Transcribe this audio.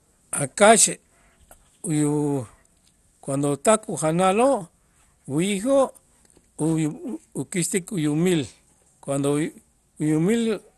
A' kax uyo cuando tak ujanaloo' wi'ijoo' uyu ukitzik uyumil cuando uyumil